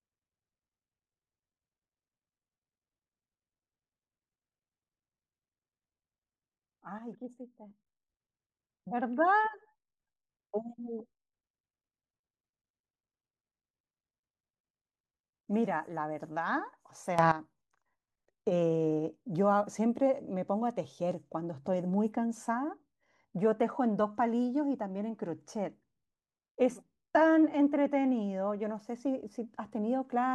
Ay, ¿qué hiciste? ¿Verdad? Uh, Mira, la verdad, o sea, eh, yo a- siempre me pongo a tejer cuando estoy muy cansada. Yo tejo en dos palillos y también en crochet. Es tan entretenido. Yo no sé si, si has tenido clases